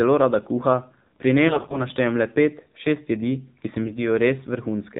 zelo rada kuha, pri njej lahko naštejem le pet, šest jedi, ki se mi zdijo res vrhunske.